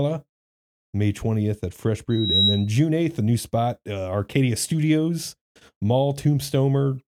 May 20th at Fresh Brewed. And then June 8th, a new spot, uh, Arcadia Studios. Maul Tombstomer,